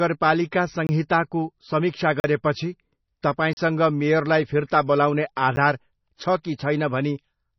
नगरपालिका संहिताको समीक्षा गरेपछि तपाईँसँग मेयरलाई फिर्ता बोलाउने आधार छ कि छैन भनी